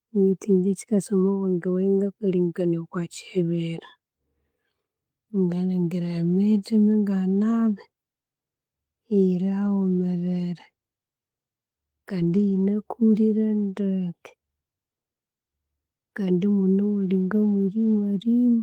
Beithu ingye echikaasa omwa bwenge bwaghi ngaka lengekania okwa kibiira ngalhangira emithi minganabi eyiri haghumerere kandi iyanakhulire ndeke, kandi immune owaali nga mwirimarima.